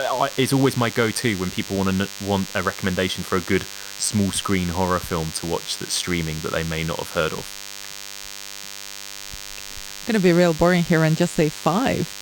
uh, it's always my go-to when people want to want a recommendation for a good small screen horror film to watch that's streaming that they may not have heard of. I'm going to be real boring here and just say five